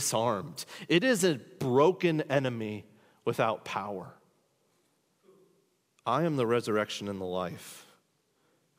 disarmed. It is a broken enemy without power. I am the resurrection and the life.